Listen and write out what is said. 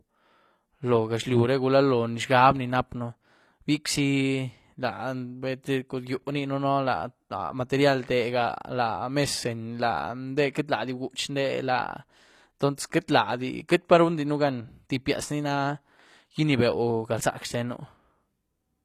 loóh-loóh gaxliú re, lo xgan ni rap'ën, tïébicw' zi loóh tïé yúh, láh matérial tega, la mez bzeny, láh ndé queity ladi bguch'nde láh, entons queity ladi, queity pá rundinú gan, tipiáz ni ná ginibeu galzac' xtenu.